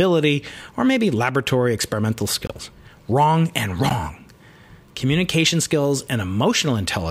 ability or maybe laboratory experimental skills. Wrong and wrong. Communication skills and emotional